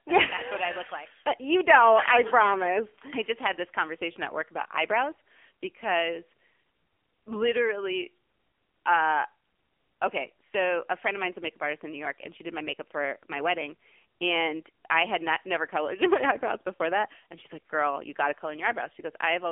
That, that's what I look like. you don't, I promise. I just had this conversation at work about eyebrows because literally uh okay, so a friend of mine's a makeup artist in New York and she did my makeup for my wedding and I had not never colored my eyebrows before that and she's like, "Girl, you got to color in your eyebrows." She goes, "I have